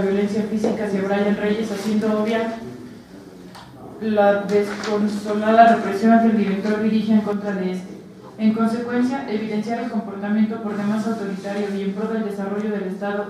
violencia física hacia Brian Reyes, haciendo obvia la desconsolada represión que el director dirige en contra de este. En consecuencia, evidenciar el comportamiento por demás autoritario y en pro del desarrollo del Estado